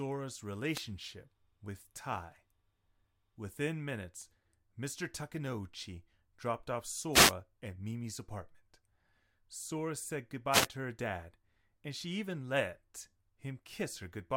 Sora's relationship with Tai. Within minutes, Mr. Takenouchi dropped off Sora at Mimi's apartment. Sora said goodbye to her dad, and she even let him kiss her goodbye